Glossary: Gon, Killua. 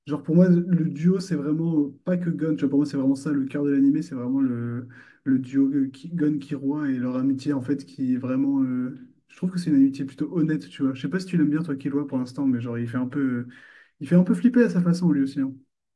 Genre, pour moi, le duo, c'est vraiment euh, pas que Gon, tu vois, pour moi, c'est vraiment ça, le cœur de l'animé, c'est vraiment le, le duo euh, qui, Gon-Killua et leur amitié, en fait, qui est vraiment, euh, je trouve que c'est une amitié plutôt honnête, tu vois, je sais pas si tu l'aimes bien, toi, Killua, pour l'instant, mais genre, il fait un peu, il fait un peu flipper à sa façon, lui aussi, hein.